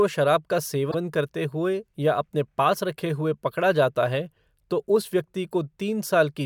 शराब का सेवन करते हुए या अपने पास रखे हुए पकड़ा जाता है, तो उस व्यक्ति को तीन साल की